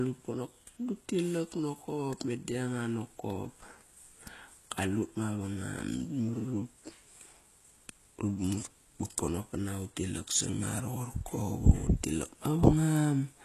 ut ponok kana dut tilak nokop, media yanga nokop. Kalut ma vang am. ut ponok kana, ut lilak sanga ror ko. Vuri tilak mavangamnani